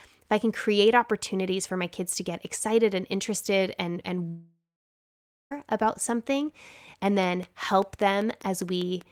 If I can create opportunities for my kids to get excited and interested and, and about something, and then help them as we